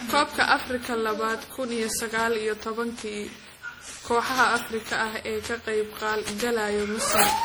Koobka Afrika labada kuun iyo sagal iyo tobanka: Kooxaha Afrikaanka ah ee ka qayb galaya Masar